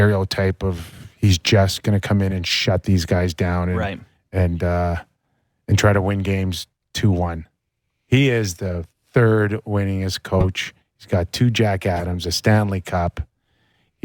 stereotype of he's just going to come in and shut these guys down and right. and uh, and try to win games two one. He is the third winningest coach. He's got two Jack Adams, a Stanley Cup. He